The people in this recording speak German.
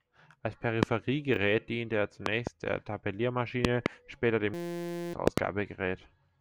Als Peripheriegerät diente er zunächst der Tabelliermaschine, später dem Ausgabegerät.